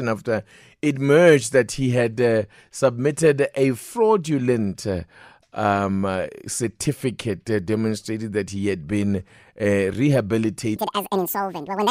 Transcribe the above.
after it emerged that he had uh, submitted a fraudulent uh, um, uh, certificate uh, demonstrated that he had been uh, rehabilitated as an insolvent. Well, when that